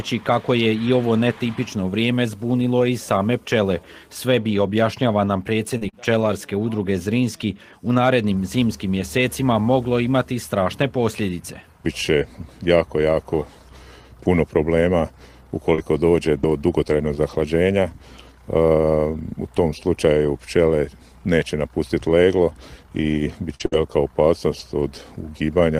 reći kako je i ovo netipično vrijeme zbunilo i same pčele. Sve bi objašnjava nam predsjednik pčelarske udruge Zrinski u narednim zimskim mjesecima moglo imati strašne posljedice. Biće jako, jako puno problema ukoliko dođe do dugotrajnog zahlađenja. E, u tom slučaju pčele neće napustiti leglo i bit će velika opasnost od ugibanja